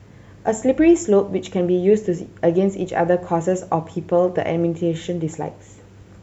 a slippery slope which can be used to the against each other causes or people the administration dislikes